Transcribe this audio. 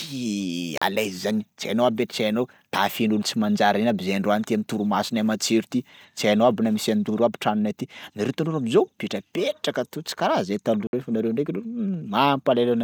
tsy Ã l'aise zany, tsy hainao aby e tsy hainao tafihan'olo tsy manjary reny aby zahay androany ty am'torimasonay matsiro ty, tsy hainao aby na misy andoro aby tranonay ty. Nareo tanora am'zao mipetrapetraka to tsy karaha zahay taloha reny fa nareo ndraiky loha um mampalahelo